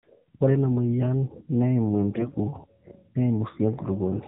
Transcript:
ore ina mweyian neimu empegu neimu sii enkulukuoni